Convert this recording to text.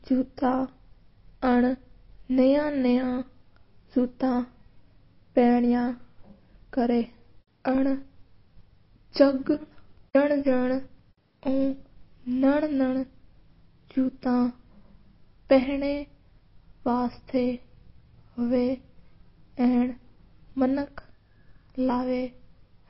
और नया नया जूता पन या करा जग मन मन वास्ता मनक लावा